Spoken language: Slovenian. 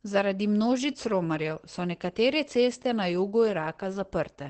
Zaradi množic romarjev so nekatere ceste na jugu Iraka zaprte.